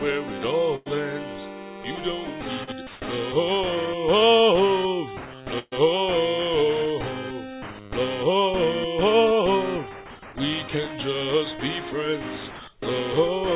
where it all ends. You don't need love, love, love. We can just be friends. Love,